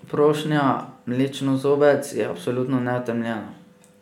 Prošnja, mlečnozobec, je absolutno neutemeljena.